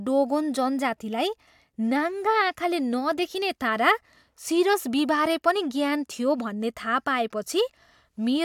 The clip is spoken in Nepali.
डोगोन जनजातिलाई नाङ्गा आँखाले नदेखिने तारा, सिरस बीबारे पनि ज्ञान थियो भन्ने थाहा पाएपछि मेरो